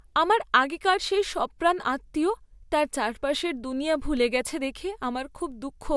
আমার আগেকার সেই সপ্রাণ আত্মীয় তার চারপাশের দুনিয়া ভুলে গেছে দেখে আমার খুব দুঃখ